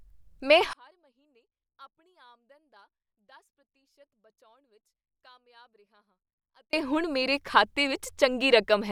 ਮੈਂ ਹਰ ਮਹੀਨੇ ਆਪਣੀ ਆਮਦਨ ਦਾ ਦਸ ਪ੍ਰਤੀਸ਼ਤ ਬਚਾਉਣ ਵਿੱਚ ਕਾਮਯਾਬ ਰਿਹਾ ਹਾਂ ਅਤੇ ਹੁਣ ਮੇਰੇ ਖਾਤੇ ਵਿੱਚ ਚੰਗੀ ਰਕਮ ਹੈ